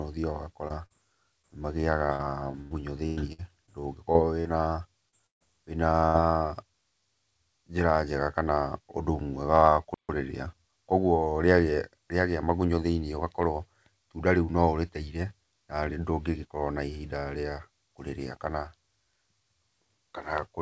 ũthiaga ũgakora magĩaga magunyũ thĩ-inĩ, ndũngĩkorwo wĩna njĩra njega kana ũndũ mwega wa kũrĩrĩa, kũguo rĩagĩa magunyũ thĩinĩ ũgakorwo itunda ríu no ũrĩteire na ndũngĩkorwo na ihinda rĩega rĩa kũrĩrĩa kana